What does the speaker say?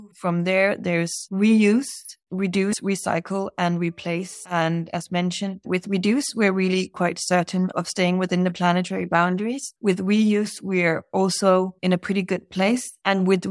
from there, there's reuse, reduce, recycle, and replace. And as mentioned, with reduce, we're really quite certain of staying within the planetary boundaries. With reuse, we're also in a pretty good place. And with